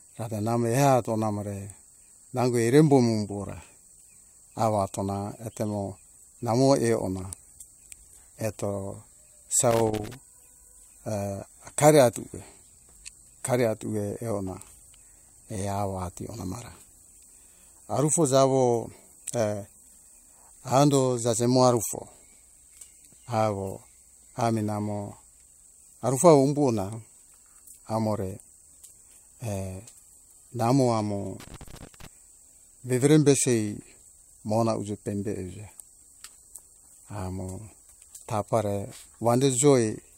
ra te amo eha ationa amore. Nago ere embomi hubu hora awo ationa amo ere embomi buhora awo ationa, amo eona eto sau akari atiue eona- akari atiue eona e awo ativeona amara. arufo jawo ando jajemo arufo awo amo namo arufo humbuona e namo amo vevere besie mohona uje peimibe euja. Amo tapare wande jo